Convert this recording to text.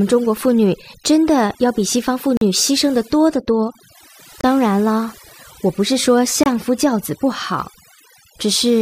们中国妇女真的要比西方妇女牺牲的多得多。当然了，我不是说相夫教子不好，只是